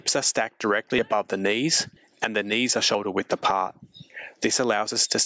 hips are stacked directly above the knees, and the knees are shoulder width apart. This allows us to